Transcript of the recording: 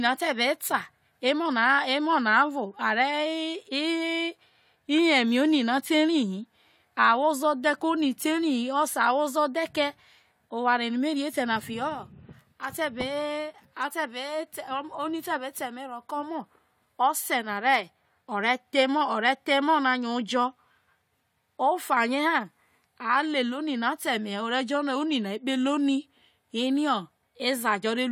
na te be ta ke omo a wo oo dhe ke oni na the ri ha o̱se̱ a who ozo̱ dhe ke oware no me ri ta ose re